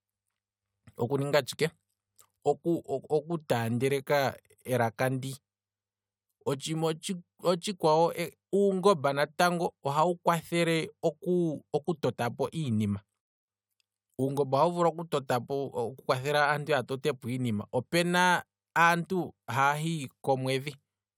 oku ninga tshike, oku taandeleka elaka ndi, otshiima otshikwawo natango ohawu kwathele oku totapo iinima, uungomba ohawu vulu oku kwathela aantu oku totapo iinima, okuna aantu haya hi komwedhi,